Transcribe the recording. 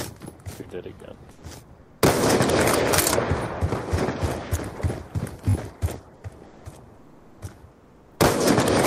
did again.